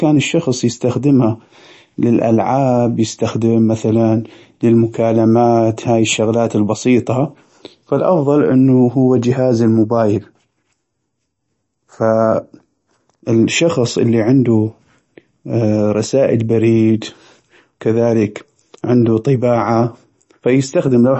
كان الشخص يستخدما للالعاب يستخدم مثلا للمكالمات فالافضل انو هو جهاز الموبايل فالشخص اللي عندو رسائل بريد كذلك عندو طباعة فيستخدم لو